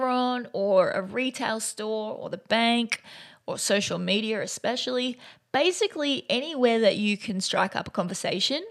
restaurant or a retail store or the bank or social media, especially, basically anywhere that you can strike up a conversation,